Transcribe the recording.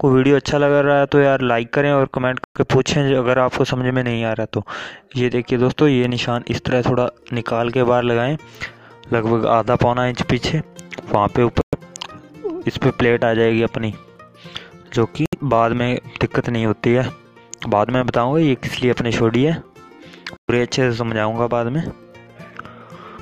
video अच्छा लग रहा है तो यार लाइक करें और कमेंट करके पूछें अगर आपको समझ में नहीं आ रहा तो ये देखिए दोस्तों ये निशान इस तरह थोड़ा निकाल के बाहर लगाएं लगभग आधा पौना इंच पीछे वहाँ पे ऊपर इस पर प्लेट आ जाएगी अपनी जो कि बाद में दिक्कत नहीं होती है बाद में बताऊँगा ये किस लिए अपने छोड़ी है पूरे अच्छे से समझाऊँगा बाद में